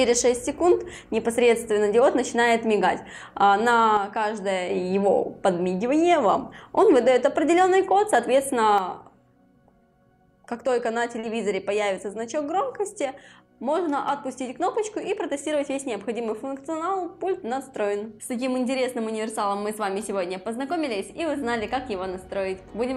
Через 6 секунд непосредственно диод начинает мигать. А, на каждое его подмигивание вам он выдает определенный код, соответственно, как только на телевизоре появится значок громкости, можно отпустить кнопочку и протестировать весь необходимый функционал, пульт настроен. С таким интересным универсалом мы с вами сегодня познакомились и узнали, как его настроить. Будем рады,